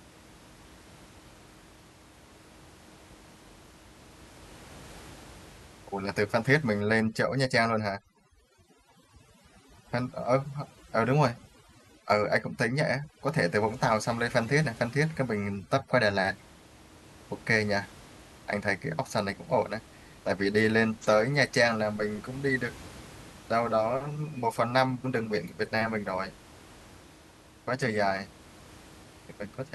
Ủa là từ Phan Thiết mình lên chỗ Nha Trang luôn hả Phan... ờ, ờ đúng rồi ừ anh cũng tính vậy có thể từ Vũng Tàu xong lên Phan Thiết này Phan Thiết cái mình tấp qua Đà Lạt ok nha anh thấy cái option này cũng ổn đấy tại vì đi lên tới Nha Trang là mình cũng đi được đâu đó một phần năm cũng đừng nguyện của Việt Nam mình rồi quá trời dài mình có